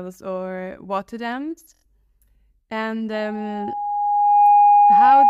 or water dams. And um, how